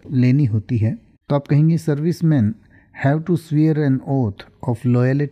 लेनी होती है तो आप कहेंगे service man have to swear an oath of loyalty